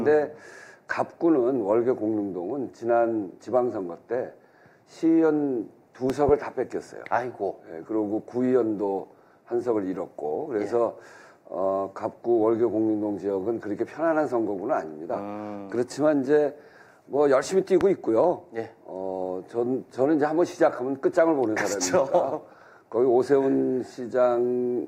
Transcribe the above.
근데 음. 갑구는 월계 공릉동은 지난 지방선거 때 시의원 두 석을 다 뺏겼어요. 아이고. 예, 그리고 구의원도 한 석을 잃었고 그래서 예. 어, 갑구 월계 공릉동 지역은 그렇게 편안한 선거구는 아닙니다. 음. 그렇지만 이제 뭐 열심히 뛰고 있고요. 예. 어, 전, 저는 이제 한번 시작하면 끝장을 보는 사람이니까 거기 오세훈 시장의